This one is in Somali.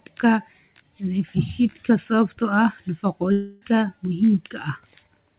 habka dheefshiidka sababtoo ah nafaqooyinka muhiimka ah.